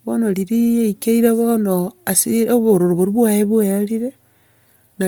Bono riria yaikeire bono hasira obororo boria bwaye bwaerire,